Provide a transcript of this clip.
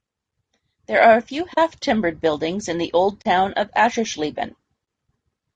There are few half-timbered buildings in the old town of Aschersleben.